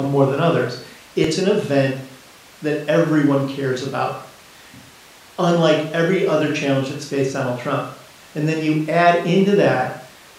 more than others. It's an event that everyone cares about, unlike every other challenge that's faced Donald Trump. And then you add into that